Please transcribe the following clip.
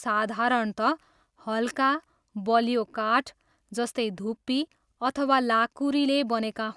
साधारणतः हल्का, बलियो काठ, जस्तै धुप्पी अथवा लाँकुरीले बनेका